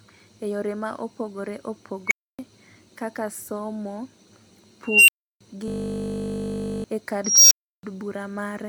e yore mopogore opogore kaka somo , gi e kar bura mare.